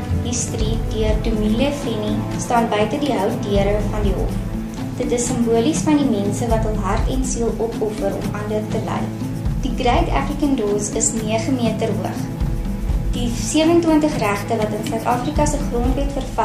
Histrie deur Tumile Fini staan buite die houtdeure van die hof. Dit is simbolies van die mense wat hul hart en siel opoffer om ander te lei. Die Great African Rose is 9 meter hoog. Die 27 regte wat in Suid-Afrika se grondwet vervat